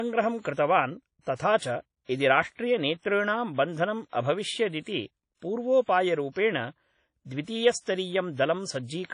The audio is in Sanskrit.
धनसङ्ग्रहं कृतवान्, तथा च यदि राष्ट्रियनेतॄणां बन्धनम् अभविष्यदिति पूर्वोपायरूपेण द्वितीयस्तरीयं दलं सज्जीकृतवान्।